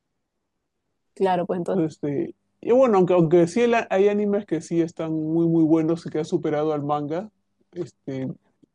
Claro, pues entonces, este, y bueno, aunque, aunque sí el a- hay animes que sí están muy, muy buenos y que han superado al manga, este,